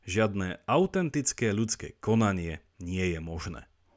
žiadne autentické ľudské konanie nie je možné.